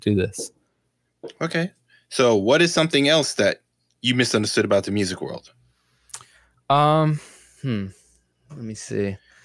do this. Okay. So, what is something else that you misunderstood about the music world? Um, hmm. Let me see.